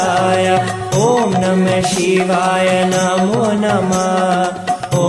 शिवाय ॐ नम शिवाय नमो नमः